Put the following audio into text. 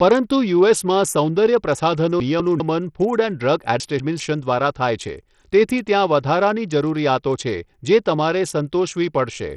પરંતુ યુએસમાં, સૌંદર્ય પ્રસાધનોનું નિયમન ફૂડ એન્ડ ડ્રગ એડમિનિસ્ટ્રેશન દ્વારા થાય છે, તેથી ત્યાં વધારાની જરૂરિયાતો છે જે તમારે સંતોષવી પડશે.